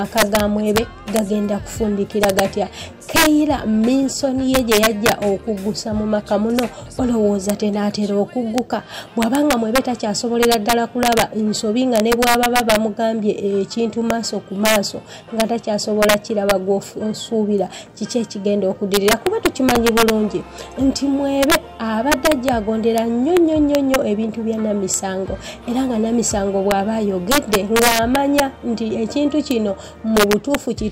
amaka ga mwebe gagenda kufundikira gatya keira minson ye gye yajja okuggusa mu maka muno olowooza tenaatera okugguka bw'abanga mwebe takyasobolera ddala kulaba ensobi nga ne bwababa bamugambye eh, ekintu maaso ku maaso nga takyasobola kiraba gwonsuubira kiki ekigenda okudirira kuba tukimanyi bulungi nti mwebe abadde ajja agondera nnyo nnyo nnyo nnyo ebintu bya namisango era nga namisango bw'aba ayogedde ng'amanya nti ekintu kino mu butuufu